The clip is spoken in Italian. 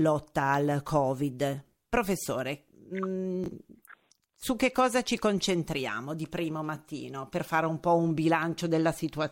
lotta al Covid. Professore, mh, mm, su che cosa ci concentriamo di primo mattino per fare un po' un bilancio della